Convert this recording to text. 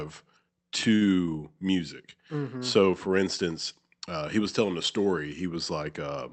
to music. Mm-hmm. So, for instance, uh, he was telling a story. He was like, uh,